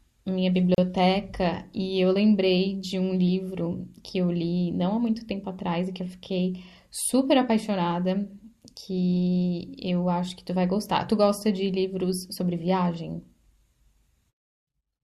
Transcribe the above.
minha biblioteca e eu lembrei de um livro que eu li não há muito tempo atrás e que eu fiquei super apaixonada, que eu acho que tu vai gostar. Tu gosta de livros sobre viagem?